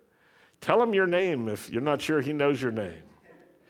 Tell him your name if you're not sure he knows your name.